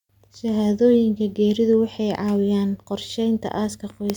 Shahaadooyinka geeridu waxay caawiyaan qorsheynta aaska